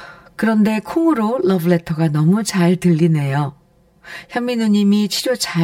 그런데 콩으로 러브레터가 너무 잘 들리네요. 현민우님이 치료 잘